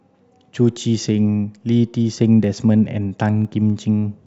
Chu Chee Seng Lee Ti Seng Desmond and Tan Kim Ching